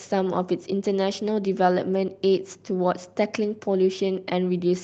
some of its international development aid towards tackling pollution and reducing